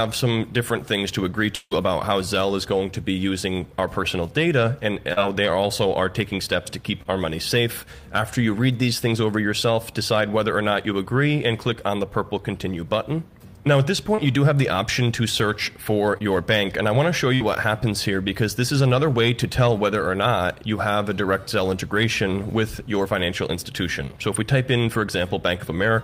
have some different things to agree about how Zelle is going to be using our personal data and how they also are taking steps to keep our money safe. After you read these things over yourself, decide whether or not you agree and click on the purple continue button. Now at this point you do have the option to search for your bank and I want to show you what happens here because this is another way to tell whether or not you have a direct Zelle integration with your financial institution. So if we type in for example Bank of America